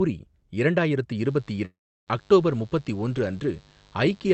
பூரி, இரண்டாயிரத்து இருபத்தி அக்டோபர் முப்பத்தி ஒன்று அன்று ஐக்கிய அரபு